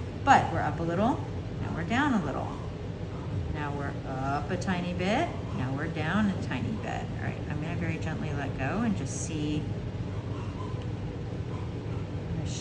But we're up a little, now we're down a little up a tiny bit. Now we're down a tiny bit. All right, I'm gonna very gently let go and just see. I'm gonna